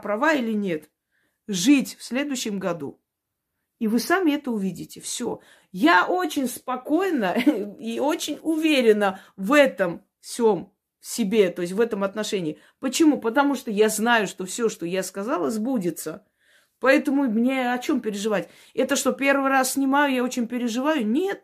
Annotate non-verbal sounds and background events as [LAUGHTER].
права или нет. Жить в следующем году. И вы сами это увидите. Все. Я очень спокойно [LAUGHS] и очень уверена в этом всем себе, то есть в этом отношении. Почему? Потому что я знаю, что все, что я сказала, сбудется. Поэтому мне о чем переживать? Это что, первый раз снимаю, я очень переживаю? Нет.